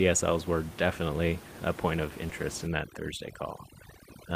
PSLs were definitely a point of interest in that Thursday call. Um,